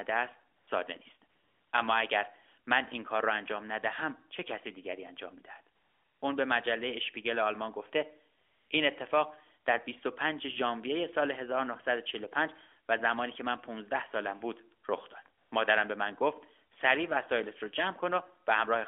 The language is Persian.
است ساده نیست اما اگر من این کار را انجام ندهم چه کسی دیگری انجام میدهد اون به مجله اشپیگل آلمان گفته این اتفاق در 25 ژانویه سال 1945 و زمانی که من 15 سالم بود رخ داد مادرم به من گفت سریع وسایلت رو جمع کن و به همراه